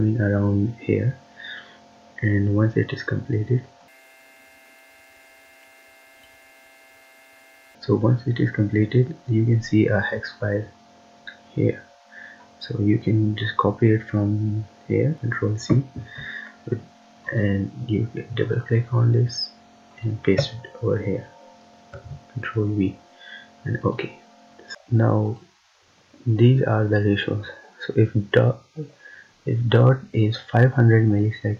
around here and once it is completed so once it is completed you can see a hex file here so you can just copy it from here control C and you double click on this and paste it over here control V and OK now these are the ratios so if dot if dot is 500 milliseconds